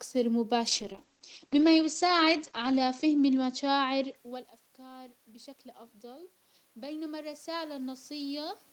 اكسر مباشرة، بما يساعد على فهم المشاعر والافكار بشكل افضل، بينما الرسالة النصية